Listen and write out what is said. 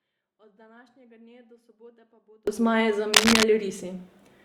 zmaje zamenjali risi.